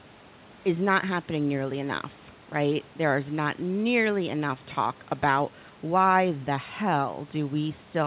is not happening nearly enough, right? There is not nearly enough talk about why the hell do we still